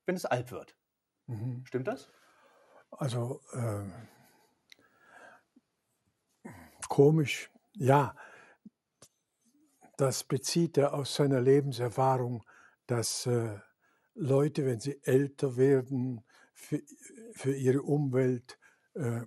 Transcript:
wenn es alt wird. Mhm. Stimmt das? Also äh, komisch, ja. Das bezieht er aus seiner Lebenserfahrung, dass äh, Leute, wenn sie älter werden, für, für ihre Umwelt äh,